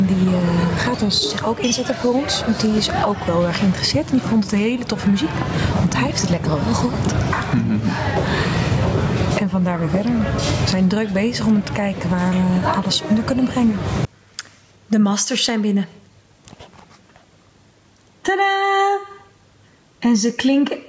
die eh, gaat ons zich ook inzetten voor ons. Want die is ook wel erg geïnteresseerd. En die vond het hele toffe muziek. Want hij heeft het lekker al gehoord. Mm -hmm. En vandaar weer verder. We zijn druk bezig om te kijken waar we alles onder kunnen brengen. De masters zijn binnen. Tadaa! En ze klinken